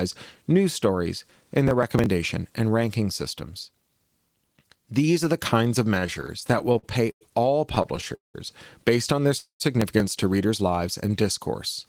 news stories in their recommendation and ranking systems. These are the kinds of measures that will pay all publishers based on their significance to readers' lives and discourse.